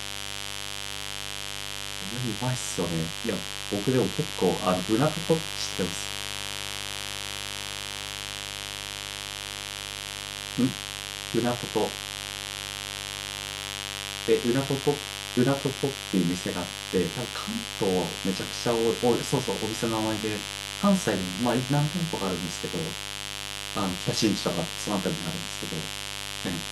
うまいっすよね。いや、僕でも結構、あの、うなとぽって知ってます。うん、うなとと。え、うなとぽ、うなとぽっていう店があって、多分関東めちゃくちゃ多い、多いそうそう、お店の名前で、関西でも、まあ、何店舗かあるんですけど、あの、北新地とか、そのあたりにあるんですけど、う